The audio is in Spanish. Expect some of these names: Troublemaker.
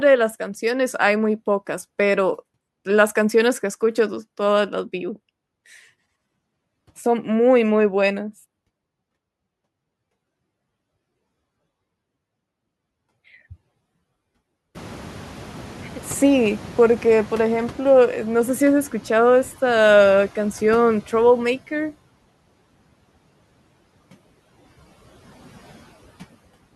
de las canciones, hay muy pocas, pero las canciones que escucho to- todas las vivo. Son muy, muy buenas. Sí, porque por ejemplo, eh, no sé si has escuchado esta canción Troublemaker.